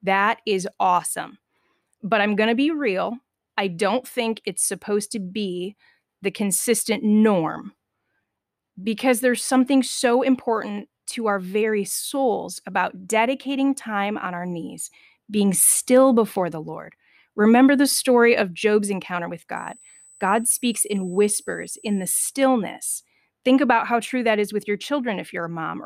That is awesome. But I'm going to be real. I don't think it's supposed to be the consistent norm because there's something so important to our very souls about dedicating time on our knees, being still before the Lord. Remember the story of Job's encounter with God. God speaks in whispers, in the stillness think about how true that is with your children if you're a mom